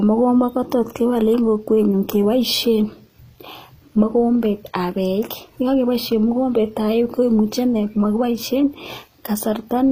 mogombet, kotot kewal en kokwenyun keboishen mogombetab eik. Ye kogeboisien mogombet ab komuche ine komokiboisien kasarta